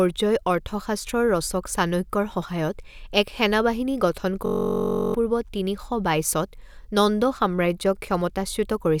মৌৰ্য্যই অৰ্থশাস্ত্ৰৰ ৰচক চাণক্যৰ সহায়ত এক সেনাবাহিনী গঠন খ্ৰীষ্টপূৰ্ব তিনি শ বাইছত নন্দ সাম্ৰাজ্যক ক্ষমতাচ্যুত